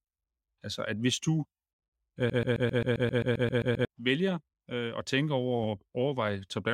Altså, at hvis du øh, vælger øh, at tænke over at overveje Top